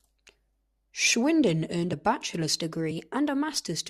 Schwinden earned a Bachelor's Degree and a Master's